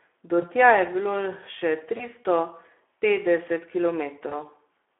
Do tja je bilo še tristo petdeset kilometrov.